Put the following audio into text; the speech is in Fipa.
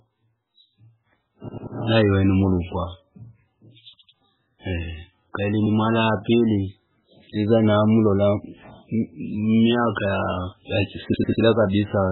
naiweni mulukwa ee kaili imara ya pili niza nailola miaka ya chisila kabisa